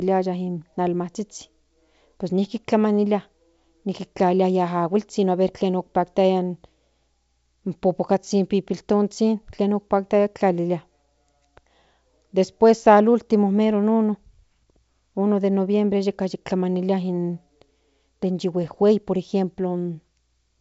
almazhizhin pues nijki kimanilia nijki tlalia ni ajuahuilzhin aver tlen nono otpaktiaya in popokazhin pipiltonzhin tlen okpaktiaya tlalia después sal loltimo mero non 1 dee noviembre yeka yi kintlamanilia in den de juehui por ejemplo